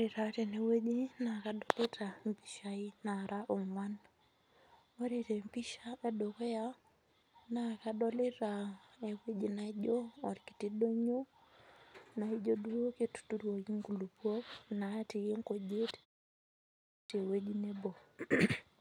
taa tene wueji naa kadolita mpishai nara oonguan oree tee mpisha edukuya naa kadolita ewueji naijio orkitok donyio naijio ketuturukii enkulupuok naatii nati nkujit tewueji nebo ore